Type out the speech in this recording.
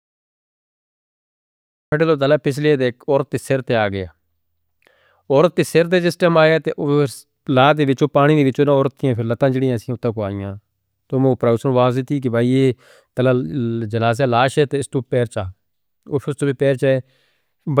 پھٹے لو دالہ پسلے دے ایک عورت دے سر تے آگیا۔ عورت دے سر تے جس ٹائم آیا تے وہ لاہ دے وچوں پانی دے وچوں نا عورت تے لٹھاں جڑیاں سی اتھے پواں۔ تو مہو پراوسن آواز دی تھی کہ بھئی یہ جنازہ لاش ہے تے اس تے پیر چھا۔ اس تے پیر چھا۔